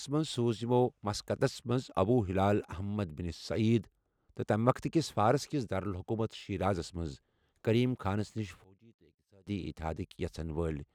منٛز سوٗزۍ یمو مسقطس منٛز Abu Hilal Ahmad bin Said تہٕ تمہِ وقتہٕ کِس فارس کِس دارالحکومت شیرازس منٛز کریم خانس نشہِ فوجی تہٕ اِقتصٲدی اتحادکۍ یژھن وٲلۍ